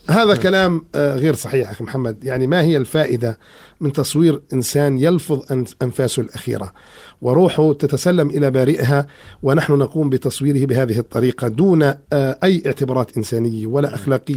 هذا م. كلام غير صحيح اخي محمد يعني ما هي الفائده من تصوير انسان يلفظ انفاسه الاخيره وروحه تتسلم الى بارئها ونحن نقوم بتصويره بهذه الطريقه دون اي اعتبارات انسانيه ولا طيب. اخلاقيه